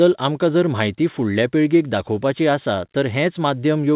आमकां जर म्हायती फुडल्या पिळगेक दाखोवपाची आसा तर हेंच मध्यम